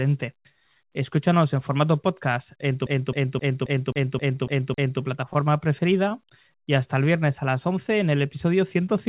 diferente. Escúchanos en formato podcast en tu plataforma preferida y hasta el viernes a las 11 en el episodio